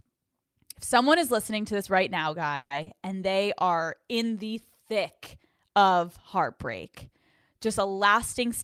if someone is listening to this right now, Guy, and they are in the thick of heartbreak, just a lasting